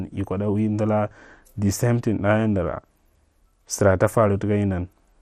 wi amdalaka the samething da yandara sara ta fam taka yi ndan